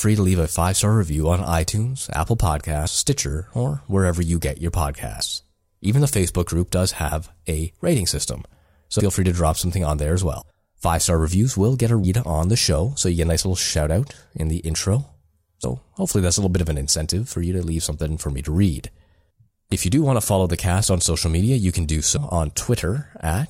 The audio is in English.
free to leave a five star review on iTunes, Apple Podcasts, Stitcher, or wherever you get your podcasts. Even the Facebook group does have a rating system, so feel free to drop something on there as well. Five star reviews will get a read on the show, so you get a nice little shout out in the intro. So hopefully that's a little bit of an incentive for you to leave something for me to read. If you do want to follow the cast on social media, you can do so on Twitter